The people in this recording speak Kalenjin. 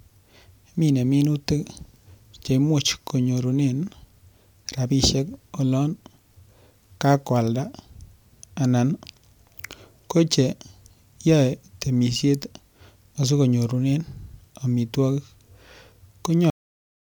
mine minutik Che Imuch konyorunen rabisiek olon kakoalda anan ko che yoe temisiet asi konyorunen amitwogik konyolu